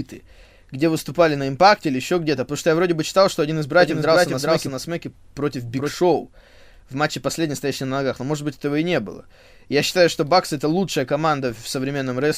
элиты где выступали на Импакте или еще где-то, потому что я вроде бы читал, что один из братьев дрался на смеке против Биг Шоу в матче «Последний стоящий на ногах», но может быть этого и не было. Я считаю, что Бакс это лучшая команда в современном